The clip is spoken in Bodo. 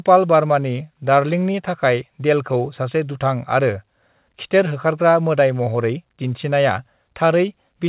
गपाल वर्मानि डार्लिंनि थाखाय देलखौ सासे दुथां आरो खिथेर होखारग्रा मोदाय महरै दिन्थिनाया थारै